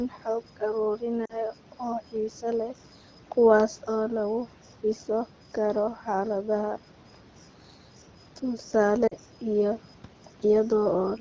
xog ururin oo xiiso leh kuwaas oo lagu dhisi karo xaaladaha LMIC (tusaale, iyada oo